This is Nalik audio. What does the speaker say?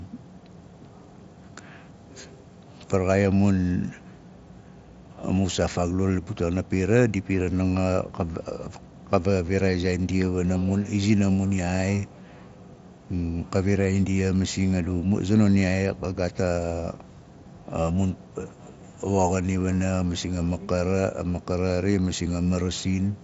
Faraxai a mun a mun saa faaugdul la butuaana pira di piran nanga ka va- ka- va- viraai zaait ndi wana mun izing mu- a za non yaai ka gaat a- a mun woxing ipana masing a makara. A makara xari masing a marasin